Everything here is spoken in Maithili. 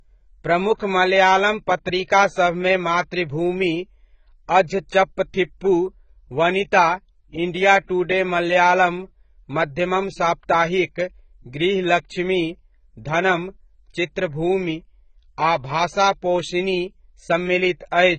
प्रमुख मलयालम पत्रिकासभमे मातृभूमि अझचप्पथिप्पू, वनिता, इंडिया टुडे मलयालम, मध्यमम साप्ताहिक, गृहलक्ष्मी, धनम, चित्रभूमि, आ भाषापोशिनी सम्मिलित